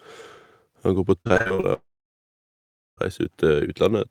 Og jeg går på tredje året, og reise ut til utlandet